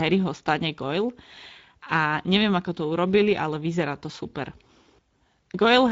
Harryho stane Goyle. A neviem, ako to urobili, ale vyzerá to super. Goyle